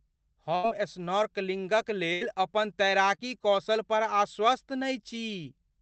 हम स्नॉर्कलिंगक लेल अपन तैराकी कौशल पर आश्वस्त नहि छी।